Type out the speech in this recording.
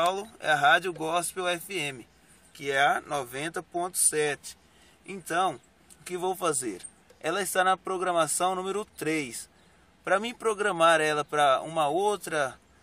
Paulo, é a Rádio Gospel FM, que é a 90.7. Então, o que vou fazer? ela está na programação número 3. Para mim programar ela para uma outra